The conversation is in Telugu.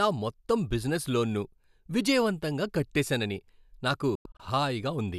నా మొత్తం బిజినెస్ లోన్ను విజయవంతంగా కట్టేసానని నాకు హాయిగా ఉంది.